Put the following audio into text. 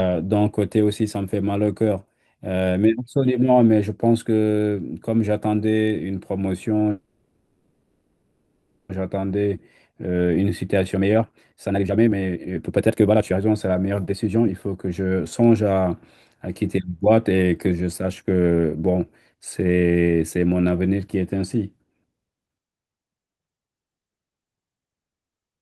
d'un côté aussi, ça me fait mal au cœur. Euh, mais absolument, mais je pense que comme j'attendais une promotion, j'attendais euh, une situation meilleure. Ça n'arrive jamais, mais euh, peut- peut-être que voilà, tu as raison, c'est la meilleure décision. Il faut que je songe à, à quitter la boîte et que je sache que, bon, c'est, c'est mon avenir qui est ainsi.